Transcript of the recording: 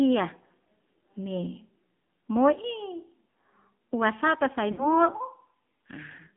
kia me moi'i uwasata sai mo'o ah